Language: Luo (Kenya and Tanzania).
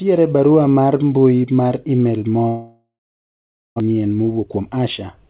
nitie barua mar mbui mar email moro manyien mowuok kuom Asha